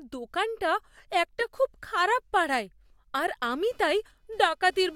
দোকানটা একটা খুব খারাপ পাড়ায়, আর আমি তাই ডাকাতির